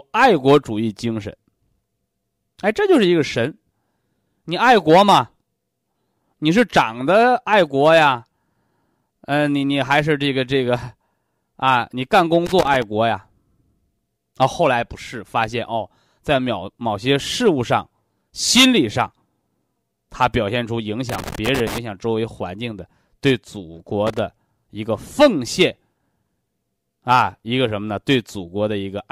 爱国主义精神，哎，这就是一个神，你爱国吗？你是长得爱国呀，呃，你你还是这个这个，啊，你干工作爱国呀，啊，后来不是发现哦，在某某些事物上、心理上，他表现出影响别人、影响周围环境的对祖国的一个奉献，啊，一个什么呢？对祖国的一个